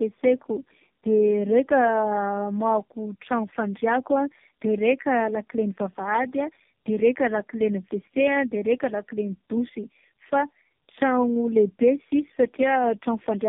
fampiasaiko de raika hamoahako tragno fandriako a, de raika lakilen'ny vavahady a, de raika lakilen'ny WC a de raika lakilen'ny dosy fa tragno lehibe sisy satria tragno fandriàko